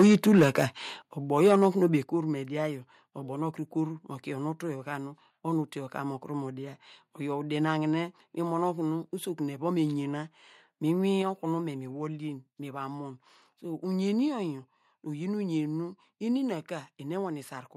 oyi tul na ka ubo yor nu baw kur me dia yor, ubo nu okuru kur mo kie onu utu yor ka nu, onu utu yor ka nu, onu utu yar ka okuru mo dia, oyor udiagagne nu mi mon okunu enu usokun eva me yena mi inwin okunu me mi wol yin, so uyen yor yor, oyin uyen nu ini na ka eni ewane sarku